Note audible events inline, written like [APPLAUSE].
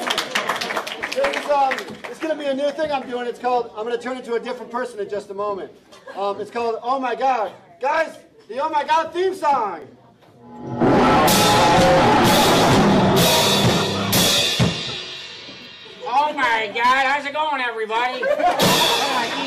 It's, um, it's going to be a new thing I'm doing. It's called, I'm going to turn into a different person in just a moment. Um, it's called Oh My God. Guys, the Oh My God theme song. Oh my God, how's it going, everybody? [LAUGHS] let,